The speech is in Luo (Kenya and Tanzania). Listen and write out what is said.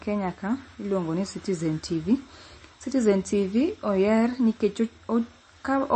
kenya ka iluongo ni citizen tivi. Citizen tivi oher nikech ka